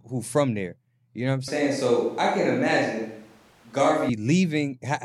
who from there. You know what I'm saying? So I can imagine Garvey leaving, ha-